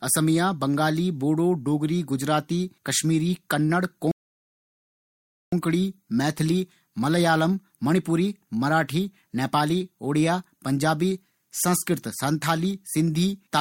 असमिया, Bengali, Bodo, Dogri, Gujarati, Kannada, Kashmiri, Konkani, Maithili, Malayalami, Manipuri, Marathi, Nepali, Oriya, Punjabi, Sanskrit, Santhali, सिंधी,